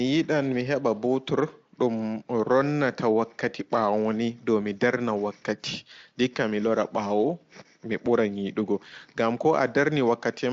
yiɗan mi ɓootur ɗum lornata wakkati ɓaawo ni ɗou mi ɗarna wakkati nɗikka mi lora ɓaawo mi ɓuran yiɗugo ngam ko a ɗarni wakkati